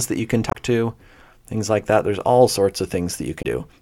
that you can talk to, things like that. There's all sorts of things that you do,